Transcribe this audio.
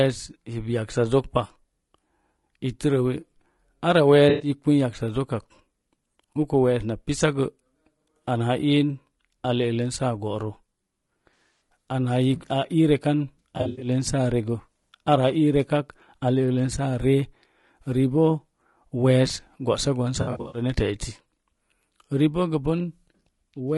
yib yaksa zok pa ittərəwi ara wees yibin yaksazokak uko wees na pisa gə anaa a iin a le'len saa go'ra ana yik a aii rekan a le'eklen saa regə ara a ii rekak a le'len sa ree ribo wees go'sa gon saa go'rə neta eti riboo gəbən